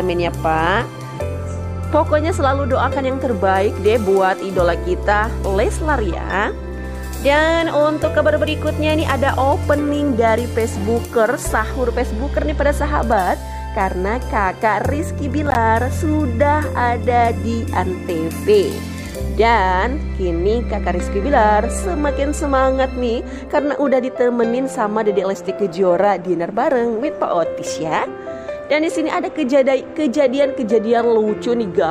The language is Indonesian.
vitaminnya Pak. Pokoknya selalu doakan yang terbaik deh buat idola kita Leslar ya. Dan untuk kabar berikutnya ini ada opening dari Facebooker, sahur Facebooker nih pada sahabat karena kakak Rizky Bilar sudah ada di Antv. Dan kini kakak Rizky Bilar semakin semangat nih karena udah ditemenin sama Dede Lesti Kejora dinner bareng with Pak Otis ya. Dan di sini ada kejadian-kejadian lucu nih